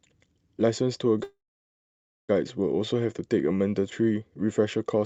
licensed tour Guides will also have to take A mandatory refresher course